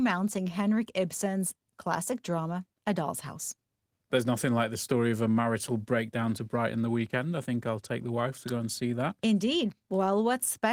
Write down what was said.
remounting Henrik Ibsen's classic drama, A Doll's House. There's nothing like the story of a marital breakdown to brighten the weekend. I think I'll take the wife to go and see that. Indeed. Well, what's special